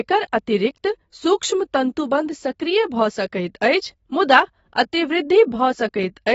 एकर अतिरिक्त सूक्ष्मतन्तुबन्ध सक्रिय भऽ सकैत अछि मुदा अतिवृद्धि भऽ सकैत